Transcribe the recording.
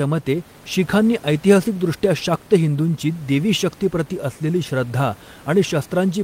मते, शीखांनी ऐतिहासिकदृष्ट्या शाक्त हिंदूंची देवी शक्तीप्रति असलेली श्रद्धा आणि शस्त्रांची